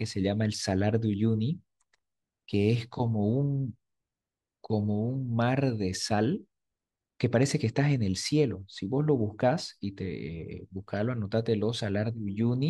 se llama el Salar de Uyuni, que es como un, como un mar de sal que parece que estás en el cielo. Si vos lo buscás y te eh, buscalo, anótatelo, Salar de Uyuni